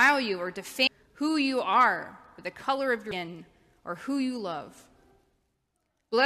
you, or defame who you are, or the color of your skin, or who you love.